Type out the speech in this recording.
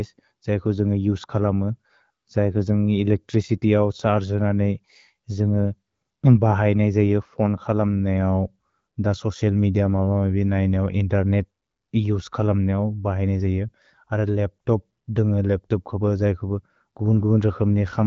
जैफ्र जुन्ग उसे खलम् म। जैफ्र जुन्ग एलेच्त्रिचित्य् औ छर्गे न नै, जुन्ग बहय् नै जैफ्र फोने खलम् नै औ, द सोचिअल् मेदिअ मौअ मैपि नै नौ इन्तेर्नेत् उसे खलम् नौ बहय् नै जैफ्र। अर्र लप्तोप्, दुन्ग लप्तोप् खब जैफ्र गुबुन्-गुबुन् रखम्नि